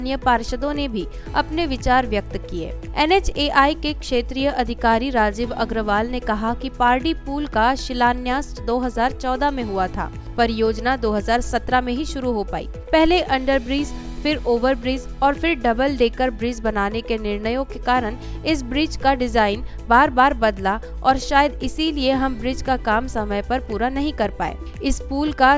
पार्षदों ने भी अपने विचार व्यक्त किए एन के क्षेत्रीय अधिकारी राजीव अग्रवाल ने कहा की पार्डी पुल का शिला शिलान्यास 2014 में हुआ था परियोजना 2017 में ही शुरू हो पाई पहले अंडर ब्रिज फिर ओवर ब्रिज और फिर डबल डेकर ब्रिज बनाने के निर्णयों के कारण इस ब्रिज का डिजाइन बार बार बदला और शायद इसीलिए हम ब्रिज का काम समय पर पूरा नहीं कर पाए इस पुल का